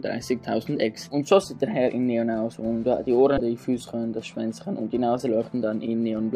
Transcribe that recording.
35.000 Ex. Und so sieht der Herr in Neon aus und die Ohren, die Füße, das Schwänzchen und die Nase leuchten dann in Neonblau.